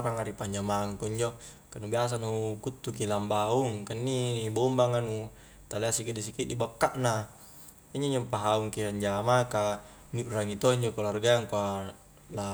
di panjamang ku injo ka nu biasa nu kuttu ki la ambaung ka nu biasa nu kuttu ki la ambaung ka inni bombanga nu tala sikiddi-sikiddi bakka na injo-injo ampahaung ki anjama ka ni ukrangi to injo keluarga iya angkua